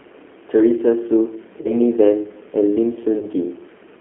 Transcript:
Teresa Hsu Amy Van and Lim Sun Gee